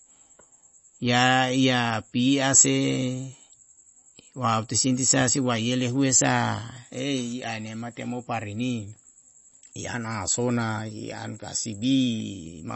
ya ya pia se kewa u sinti sa si waiele huesa i ane mate mo pareni i an a sona i an kasibi